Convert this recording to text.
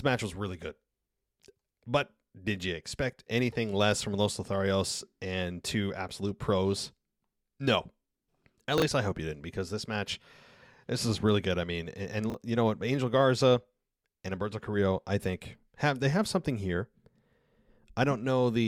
match was really good, but did you expect anything less from Los Lotharios and two absolute pros? No. At least I hope you didn't because this match, this is really good. I mean, and, and you know what, Angel Garza and Humberto Carrillo, I think have they have something here I don't know